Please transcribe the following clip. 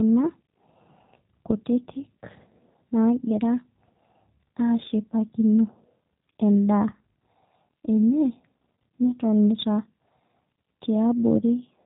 kuna kutitik nagira ashipakino edaa enye netonita tiabori